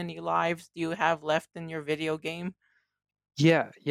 many lives do you have left in your video game? Yeah, yeah,